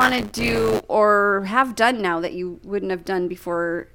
want to do or have done now that you wouldn't have done before